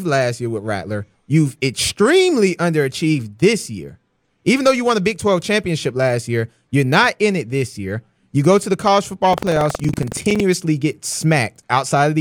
last year with Rattler. You've extremely underachieved this year. Even though you won the Big 12 championship last year, you're not in it this year. You go to the college football playoffs, you continuously get smacked outside of the